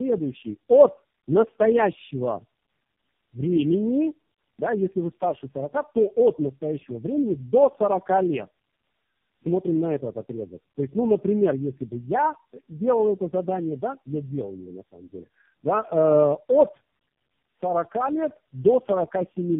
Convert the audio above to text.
следующий. От настоящего времени, да, если вы старше 40, то от настоящего времени до 40 лет смотрим на этот отрезок. То есть, ну, например, если бы я э, делал это задание, да, я делал его на самом деле, да, э, от 40 лет до 47